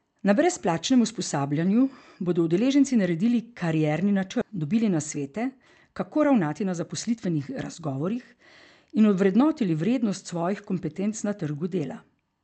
Na brezplačnem usposabljanju bodo udeleženci naredili karierni načrt, dobili nasvete, kako ravnati na zaposlitvenih razgovorih in ovrednotili vrednost svojih kompetenc na trgu dela.